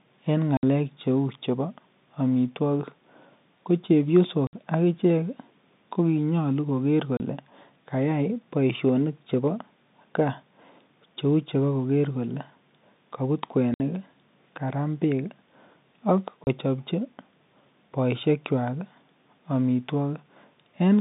, en ng'alek cheuu chebo amituakik. Ko cheyosok akichek kokinyolu koker kole kayai boisionikab ka kou chebo kobut kuenik ih , Karam bek ih ak kochobchi boisiekauk amituokik. En